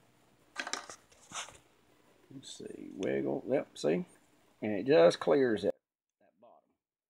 Let's see, wiggle, yep, see? And it just clears that, that bottom.